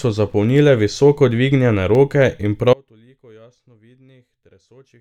so zapolnile visoko dvignjene roke in prav